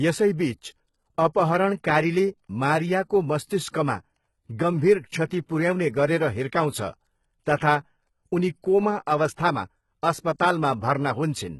यसैबिच अपहरणकारीले मारियाको मस्तिष्कमा गम्भीर क्षति पुऱ्याउने गरेर हिर्काउँछ तथा उनी कोमा अवस्थामा अस्पतालमा भर्ना हुन्छिन्।